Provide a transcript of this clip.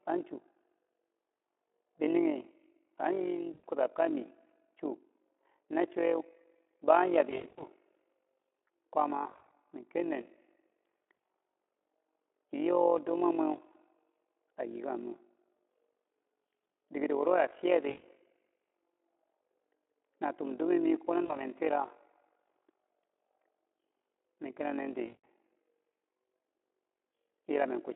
an chu bininghe anyi kuta kami na chuwe bou an yabye to kwaama mi kennen yo dume mweu a yiikanghemo dikoro wuro a fiyati natom dume mi ko nanuwa men twira mi ken nenti yilamen kuchang